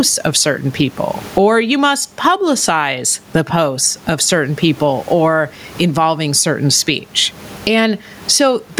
of certain people, or you must publicize the posts of certain people or involving certain speech. And so,